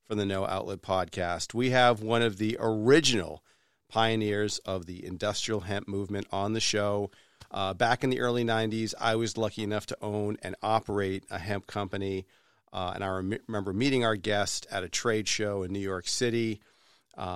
from the No Outlet Podcast. We have one of the original pioneers of the industrial hemp movement on the show. Uh, back in the early 90s, I was lucky enough to own and operate a hemp company. Uh, and I rem- remember meeting our guest at a trade show in New York City. Uh,